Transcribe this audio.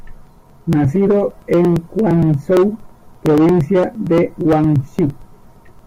Nacido en Quanzhou, provincia de Guangxi.